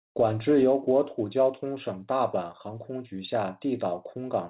管制由国土交通省大阪航空局下地岛空港